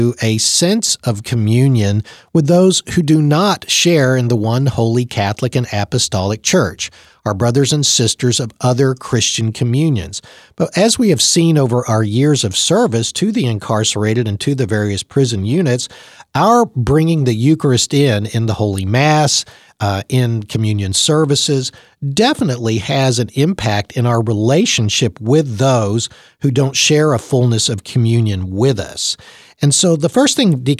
a sense of communion with those who do not share in the one holy Catholic and Apostolic Church our brothers and sisters of other Christian communions. But as we have seen over our years of service to the incarcerated and to the various prison units, our bringing the Eucharist in, in the Holy Mass, uh, in communion services, definitely has an impact in our relationship with those who don't share a fullness of communion with us. And so the first thing, Deacon